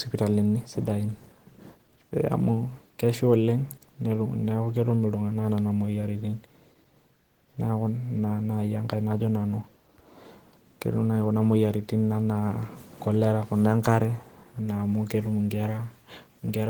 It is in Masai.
isipitalini sidain amukesha oleng' neeku ketum iltung'anak imoyiaritin, naijo cholera, kuna